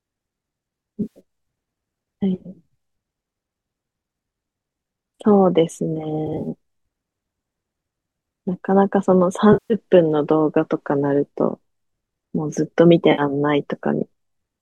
うはいそうですね。なかなかその30分の動画とかなると、もうずっと見てんないとかに